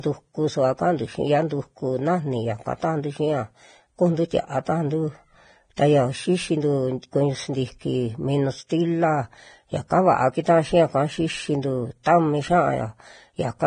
ntuku suva kaantu xii, yia'a ntuku najni yaka tajantu xia kujuntu tia'a tajantu ta ya xixintu t- kuñu sintiki minu sitila yaka vaa kita'a xiaka xixintu tami xia'aya, yaka